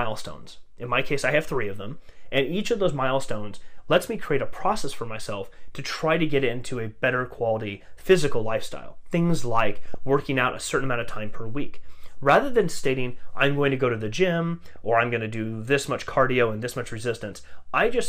milestones. In my case, I have three of them. And each of those milestones lets me create a process for myself to try to get into a better quality physical lifestyle. Things like working out a certain amount of time per week. Rather than stating, I'm going to go to the gym or I'm going to do this much cardio and this much resistance, I just